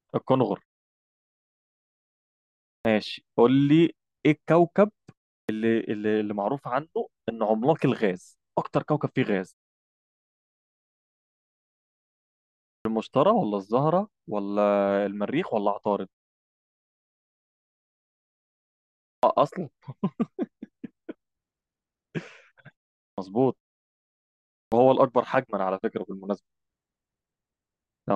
الكونغر ماشي قول لي ايه الكوكب اللي اللي, اللي معروف عنه انه عملاق الغاز اكتر كوكب فيه غاز المشتري ولا الزهرة ولا المريخ ولا عطارد اه اصلا مظبوط وهو الاكبر حجما على فكرة بالمناسبة